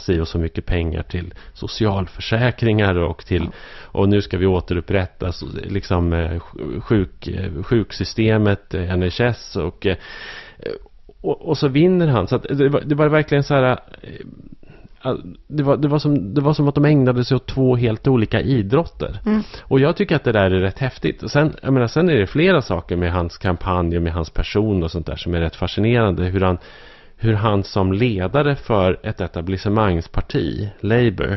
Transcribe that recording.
si och så mycket pengar till socialförsäkringar och till och nu ska vi återupprätta liksom, eh, sjuk, eh, sjuksystemet, eh, NHS och och, och så vinner han. Så det var, det, var, verkligen så här det var, det, var som, det var som att de ägnade sig åt två helt olika idrotter. Mm. Och jag tycker att det där är rätt häftigt. Och sen, jag menar, sen är det flera saker med hans kampanj och med hans person och sånt där som är rätt fascinerande. Hur han, hur han som ledare för ett etablissemangsparti, Labour,